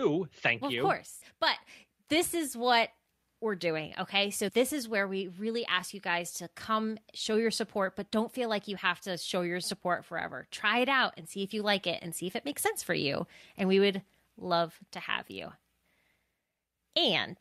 too. Thank well, you. Of course. But this is what we're doing. Okay. So, this is where we really ask you guys to come show your support, but don't feel like you have to show your support forever. Try it out and see if you like it and see if it makes sense for you. And we would love to have you. And